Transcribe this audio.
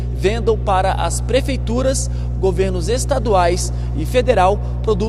vendam para as prefeituras, governos estaduais e federal produtos